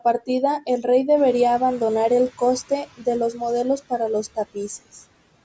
contrapartida, el rey debería abonar el coste de los modelos para los tapices.